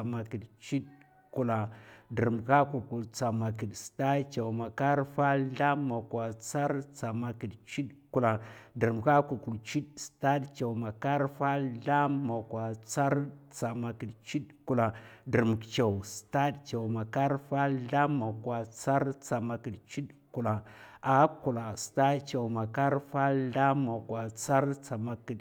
tsamakid, chudè, kulla. dr'mka kulkul tsamakid. stad, chaw, makar, fad, zlam, mokwa, tsarrd, tsamakid, chudè, kulla. dr'mka kulkul chudè. stad, chaw, makar, fad, zlam, mokwa, tsarrd, tsamakid, chudè, kulla. dr'mak chaw. staɗ, chaw, makar, fad, zlam, mokwa, tsarrd, tsamakid, chudè, kulla. A kulkul kula. stad, chaw, makar, fad, zlam, mokwa, tsarrd, tsamakid,